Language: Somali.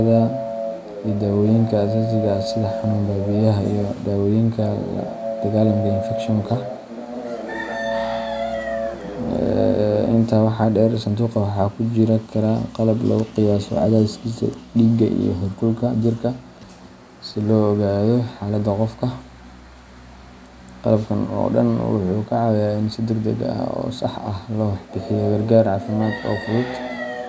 iyo dawooyinka aasaasiga ah sida xanuun baabi’iyaha iyo daawooyinka la dagaalanka infection-ka. Intaa waxaa dheer, sanduuqa waxaa ku jiri kara qalab lagu qiyaaso cadaadiska dhiigga iyo heerkulka jirka si loo ogaado xaaladda qofka. Qalabkan oo dhan wuxuu ka caawiyaa in si degdeg ah oo sax ah loo bixiyo gargaar caafimaad oo fudud,